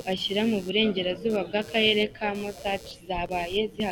ashyira u Burengerazuba bw’Akarere ka Moosach zabaye